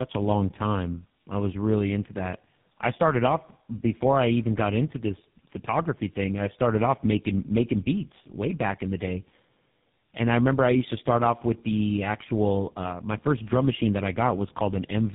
such a long time. I was really into that. I started off before I even got into this photography thing. I started off making making beats way back in the day. And I remember I used to start off with the actual uh, my first drum machine that I got was called an